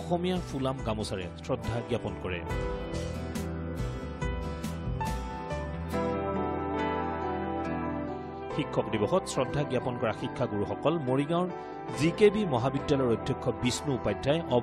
অসমীয়া ফুলাম গামোচাৰে শ্ৰদ্ধা জ্ঞাপন কৰে শিক্ষক দিৱসত শ্ৰদ্ধা জ্ঞাপন কৰা শিক্ষাগুৰুসকল মৰিগাঁৱৰ জি কে বি মহাবিদ্যালয়ৰ অধ্যক্ষ বিষ্ণু উপাধ্যায়